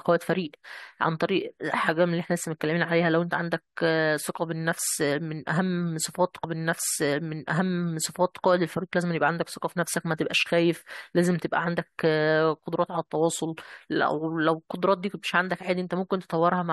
قائد فريق عن طريق حاجه من اللي احنا لسه متكلمين عليها لو انت عندك آه، ثقه بالنفس آه، من اهم صفات قائد الفريق لازم يبقى عندك ثقه في نفسك ما تبقاش خايف لازم تبقى عندك آه، قدرات على التواصل لو لو القدرات دي مش عندك عادي انت ممكن تطورها مع